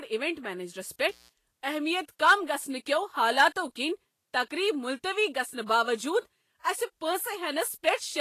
event منیجرس پٮ۪ٹھ اہمِیت كم گژھنہٕ كیو حالاتو كِنۍ تقریب مُلتٔوی گژھنہٕ باوجوٗد اسہِ پونٛسہٕ ہینس پٮ۪ٹھ